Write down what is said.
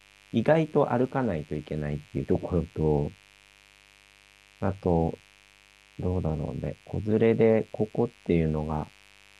意外と歩かないといけないっていうところと、あと、どうだろうね。子連れでここっていうのが、